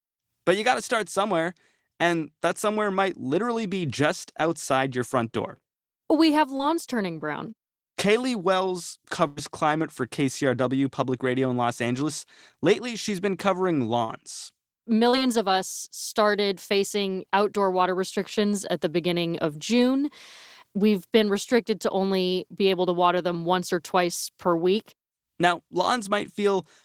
But you gotta start somewhere, and that somewhere might literally be just outside your front door. We have lawns turning brown. Kaylee Wells covers climate for KCRW Public Radio in Los Angeles. Lately, she's been covering lawns millions of us started facing outdoor water restrictions at the beginning of June. We've been restricted to only be able to water them once or twice per week. Now, lawns might feel